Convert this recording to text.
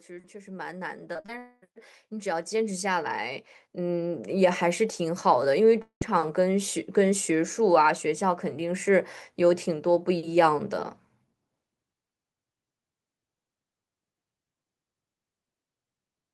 其实确实蛮难的，但你只要坚持下来，嗯，也还是挺好的，因为场跟学跟学术啊，学校肯定是有挺多不一样的。